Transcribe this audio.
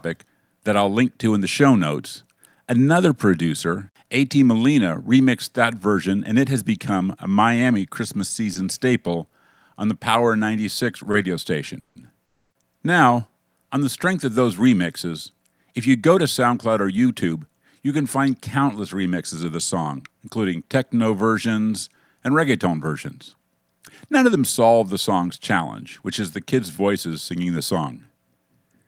that I'll link to in the show notes, another producer, A.T. Molina, remixed that version and it has become a Miami Christmas season staple on the Power 96 radio station. Now, on the strength of those remixes, if you go to SoundCloud or YouTube, you can find countless remixes of the song, including techno versions and reggaeton versions. None of them solve the song's challenge, which is the kids' voices singing the song.